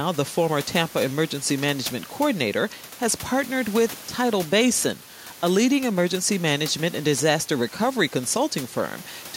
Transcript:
the former Tampa Emergency Management Coordinator has partnered with Tidal Basin, a leading emergency management and disaster recovery consulting firm,